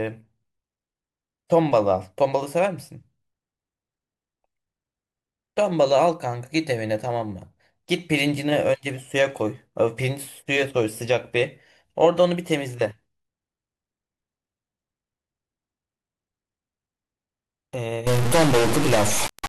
ton balığı al. Ton balığı sever misin? Ton balığı al kanka git evine tamam mı? Git pirincini önce bir suya koy. Ee, Pirinci suya koy sıcak bir. Orada onu bir temizle. Ee, ton balıklı pilav.